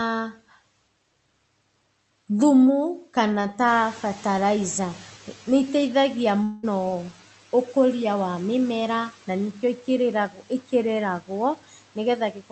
thumu, kana ta bataraitha. Nĩiteithagia mũno ũkũria wa mĩmera, na nĩkio ikĩ ikĩreragwo, nĩgetha gĩko